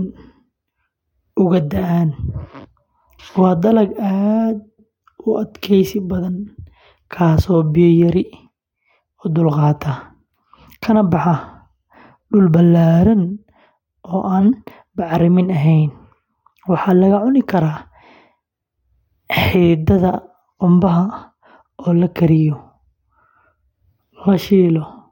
uga da’aan. Waa dalag aad u adkaysi badan, kaasoo biyo yari u dulqaata, kana baxa dhul ballaaran oo aan bacrin ahayn. Waxaa laga cuni karaa xididdada qumbaha oo la kariyo, la shiilo,